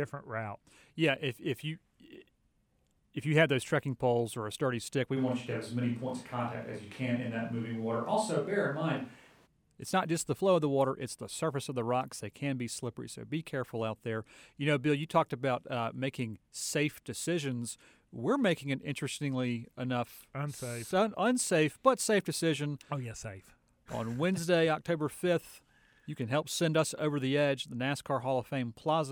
different route. Yeah, if if you if you have those trekking poles or a sturdy stick, we want you to have as many points of contact as you can in that moving water. Also, bear in mind, it's not just the flow of the water, it's the surface of the rocks. They can be slippery, so be careful out there. You know, Bill, you talked about uh, making safe decisions. We're making an interestingly enough unsafe, sun, unsafe but safe decision. Oh, yeah, safe. On Wednesday, October 5th, you can help send us over the edge, the NASCAR Hall of Fame Plaza,